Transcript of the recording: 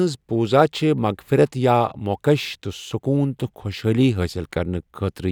ہِنٛز پوٗزا چھےٚ مغفِرت یا موکش تہٕ سُکوٗن تہٕ خۄشحٲلی حٲصِل کرنہٕ خٲطرٕ